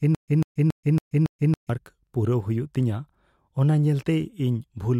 work ᱯᱩᱨᱟᱹᱣ ᱦᱩᱭᱩᱜ ᱛᱤᱧᱟᱹ ᱚᱱᱟ ᱧᱮᱞᱛᱮ, ᱤᱧ ᱵᱷᱩᱞ